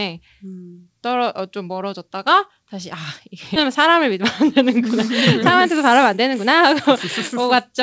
음. 떨어 어, 좀 멀어졌다가 다시 아 이게 하면 사람을 믿으면 안 되는구나 사람한테도 바라면 안 되는구나 하고 오갔죠